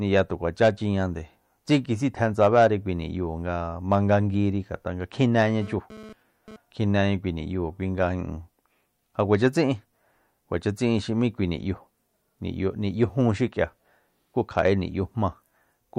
ni'ya tukuacháchiñande tsikisitjen tsabéri kui ni'yu nga manganguiri ngat'a nga kjineña chúu kjineña kui ni'yúu kui nga ijin ja kuacha tsi'in kuacha tsi'in xi m'í kui ni'yu- ni'yujun xik'ia ku kja'e ni'yu jma ku